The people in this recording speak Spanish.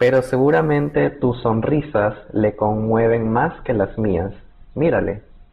pero seguramente tus sonrisas le conmueven más que las mías... ¡ mírale!